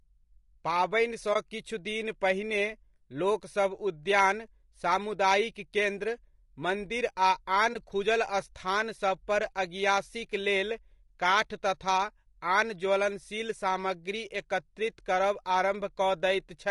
पाबनिसँ किछु दिन पहिने, लोक सभ उद्यान, सामुदायिक केन्द्र, मन्दिर आ आन खुजल स्थानसभ पर अगिआसीक लेल काठ तथा आन ज्वलनशील सामग्री एकत्रित करब आरम्भ कऽ दैत